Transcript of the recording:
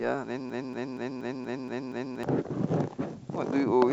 ya lah then what do you always